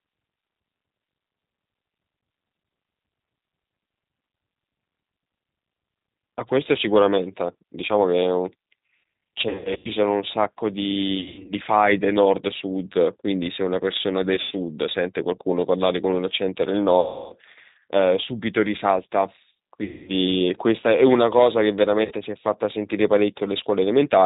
a questo sicuramente. Diciamo che è un- C'è- ci sono un sacco di, di faide nord-sud, quindi se una persona del sud sente qualcuno parlare con un accento del nord, eh, subito risalta. Quindi questa è una cosa che veramente si è fatta sentire parecchio alle scuole elementari,